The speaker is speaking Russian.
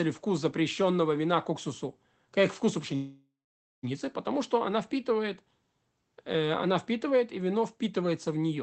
ли вкус запрещенного вина к уксусу, как к вкусу пшеницы, потому что она впитывает, э, она впитывает, и вино впитывается в нее.